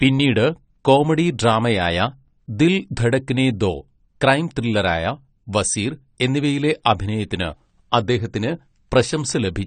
പിന്നീട് കോമഡി ഡ്രാമയായ 'ദിൽ ധഡക്നേ ദോ', ക്രൈം ത്രില്ലറായ 'വസീർ' എന്നിവയിലെ അഭിനയത്തിന് അദ്ദേഹത്തിന് പ്രശംസ ലഭിച്ചു.